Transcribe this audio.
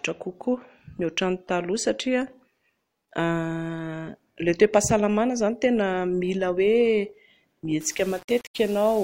kokoa mihoatra ny taloha satria ilay toe-pahasalamana izany tena mila hoe mihetsika matetika ianao,